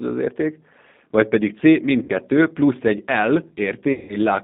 az, az érték vagy pedig C, mindkettő, plusz egy L érték, luck